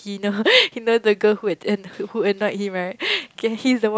he know he know the girl who annoyed him right K he's the one